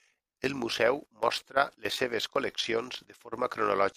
El museu mostra les seves col·leccions de forma cronològica.